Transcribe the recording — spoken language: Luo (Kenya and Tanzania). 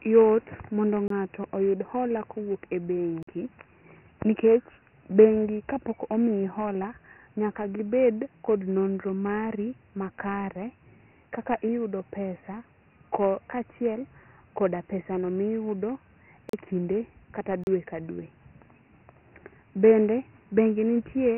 Yot mondo ng'ato oyud hola kowuok e bengi, nikech bengi kapok omi hola ,nyaka gibed kod nonro mari makare. Kaka iyudo pesa, kaachiel koda pesano miyudo e kinde kata dwe ka dwe. Bende bengi nitie